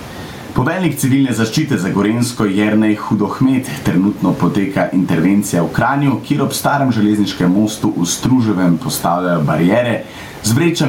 Poveljnik Civilne zaščite za Gorenjsko Jernej Hudohmet, trenutno poteka intervencija v Kranju, kjer ob starem železniškem mostu v Struževem postavljajo bariere z vrečami